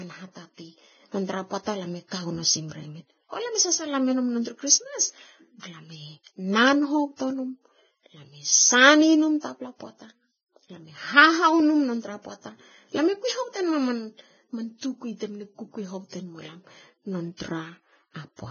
hatati. non tra pota lame kagno simre men. Alam e sasala menum non tru christmas alam e nan hobto num. alam esani num taplan poata. alam e hahou num non tra poata. Lam e kui hobton toen ma man tukui temne kkukui hobten mulam non tra